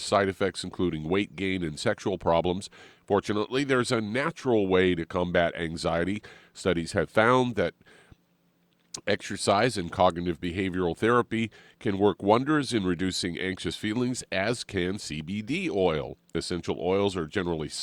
side effects, including weight gain and sexual problems. Fortunately, there's a natural way to combat anxiety. Studies have found that exercise and cognitive behavioral therapy can work wonders in reducing anxious feelings, as can CBD oil. Essential oils are generally